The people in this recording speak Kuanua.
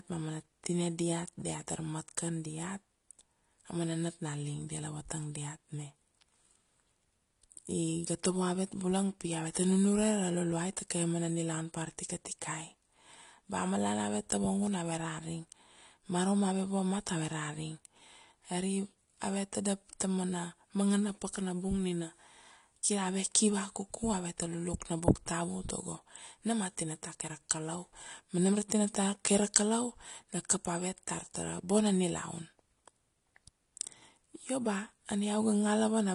ma amana tine diat, diat tar mat kan diat, amana nat na ling dia ala vatang diat me. Iga tovo avet bulang pi aveta nunure ra Luluai ta kaveve mana nilaun par tikatikai. Ba malana ave tavangun ave araring, marum ave vamat ave araring. Ari ave tadap ta mana manga na pakana bung nina kir ave ki vakuku, aveta luluk na buk tabu tago nam a tinata kai ra Kalau, ma nam ra tinata kai ra Kalau na kap avet tar tara bona nilaun. Io ba ania iau ga ngala